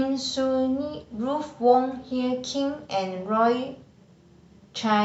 Soo Ngee Ruth Wong Hie King and Loy Chye